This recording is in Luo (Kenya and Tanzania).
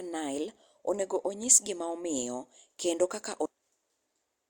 Nile onego onyis gima omiyo kendo kaka